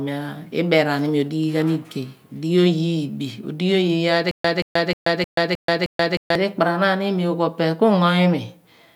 ribeeraan ghan iim, odighighan igay odighi oye 1131. odighi oye iyaar di ku ikparanaan imi ku open ku ungu iimi